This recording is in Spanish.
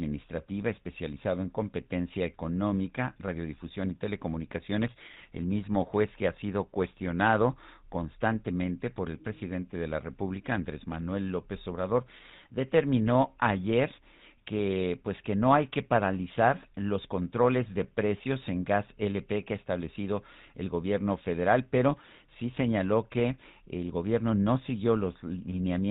administrativa, especializado en competencia económica, radiodifusión y telecomunicaciones, el mismo juez que ha sido cuestionado constantemente por el presidente de la República, Andrés Manuel López Obrador, determinó ayer que pues que no hay que paralizar los controles de precios en gas LP que ha establecido el gobierno federal, pero sí señaló que el gobierno no siguió los lineamientos